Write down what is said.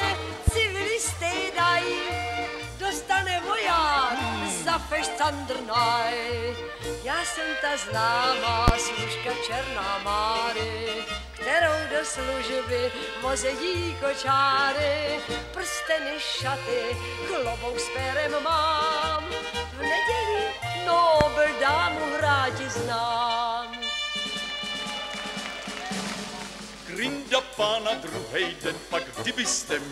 mě civilisté dají, dostane voják za feštandrnaj. Já jsem ta známá služka Černá Máry, kterou do služby moze jí kočáry, prsteny šaty, klobou s mám. V neděli Nobel dámu hráti znám. Rinda pána druhý den, pak kdybyste